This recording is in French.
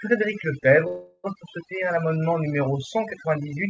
Frédéric Lefebvre, pour soutenir l’amendement numéro cent quatre-vingt-dix-huit